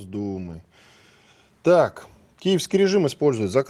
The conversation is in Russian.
Госдумы. Так, Киевский режим использует